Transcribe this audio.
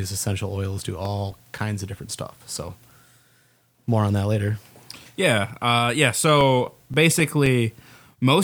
these essential oils do all kinds of different stuff. So more on that later. Yeah, uh, yeah. So basically, most